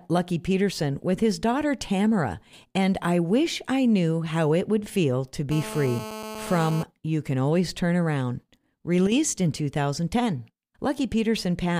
Lucky Peterson with his daughter Tamara and I Wish I Knew How It Would Feel to Be Free from You Can Always Turn Around, released in 2010. Lucky Peterson passed